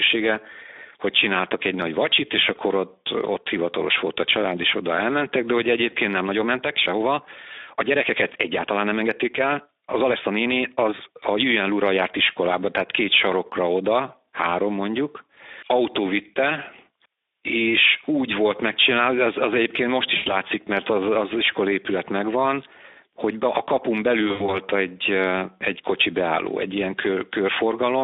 jelentősége, hogy csináltak egy nagy vacsit, és akkor ott, ott hivatalos volt a család, és oda elmentek, de hogy egyébként nem nagyon mentek sehova. A gyerekeket egyáltalán nem engedték el. Az Alessa néni az a Jüjen Lura járt iskolába, tehát két sarokra oda, három mondjuk, autó vitte, és úgy volt megcsinálva, az, az egyébként most is látszik, mert az, az iskolépület megvan, hogy be, a kapun belül volt egy, egy kocsi beálló, egy ilyen kör, körforgalom,